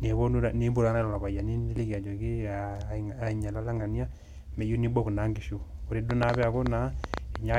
Nimpot taa naaji lelo payiani niliki ainyala oleng'ania, neyiou neibok naa inkishu, ore peaku naa